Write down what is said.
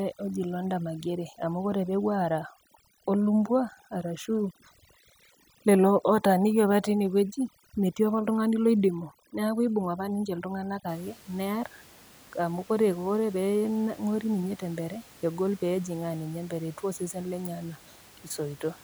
oji Lwanda Magere amu ore pee epuo aara o lumpua arashu lelo ootaniki opa teine wueji, metii opa oltang'ani oidimu amu eibung opa ake ninye iltung'ana near amu Kore pee eng'ori ninye te empere egol pee ejing'aa nininye empere etiu osese lenye anaa isoito.